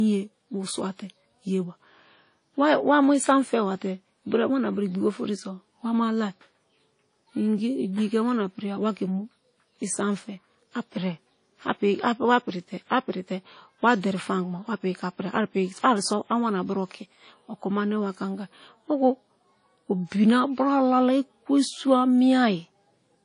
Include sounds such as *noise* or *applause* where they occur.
inye bįo swate yeba wa mu isam febate bro wamina bra igbiki ȯfoȓo so wamu ala ingi igbiki ke wamina pri wa ke mu isam te a pirie *hesitation* a pirite wa dero fama kuma ariso ạ wamina bra okiye okome ane wa ke anga moku obi na bra lalai ekwensu ạ mireye